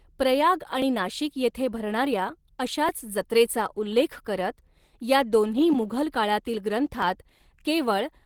प्रयाग आणि नाशिक येथे भरणाऱ्या अशाच जत्रेचा उल्लेख करत, या दोन्ही मुघल काळातील ग्रंथांत केवळ